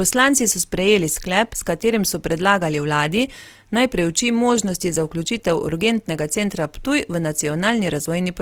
Poslanci so sprejeli sklep, s katerim so predlagali vladi, naj preuči možnosti za vključitev urgentnega centra Ptuj v nacionalni razvojni